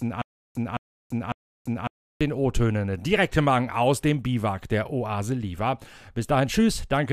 den O-Tönen direkte Mang aus dem Biwak der Oase Liva. Bis dahin, tschüss, danke,